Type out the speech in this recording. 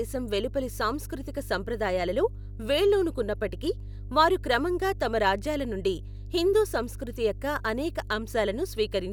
వెలుపలి సాంస్కృతిక సంప్రదాయాలలో వేళ్ళూనుకున్నప్పటికీ, వారు క్రమంగా తమ రాజ్యాల నుండి హిందూ సంస్కృతి యొక్క అనేక అంశాలను స్వీకరించారు.